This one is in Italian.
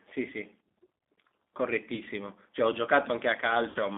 sì, sì, correttissimo. Cioè ho giocato anche a calcio,